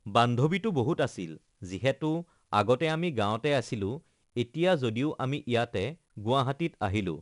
বান্ধৱীটো বহুত আছিল, যিহেতু আগতে আমি গাঁৱতে আছিলোঁ এতিয়া যদিও আমি ইয়াতে গুৱাহাটীত আহিলোঁ